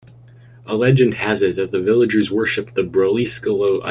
A legend has it that the villagers worshiped the Broliskalo